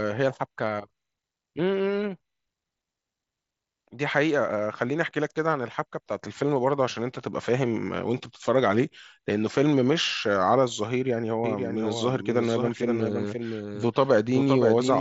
هي الحبكة دي حقيقة آه، خليني أحكي لك كده عن الحبكة بتاعت الفيلم برضه عشان أنت تبقى فاهم آه، وأنت بتتفرج عليه لأنه فيلم مش آه، على الظهير يعني هو من الظاهر كده إنه يبان فيلم آه، ذو طابع ديني ووازع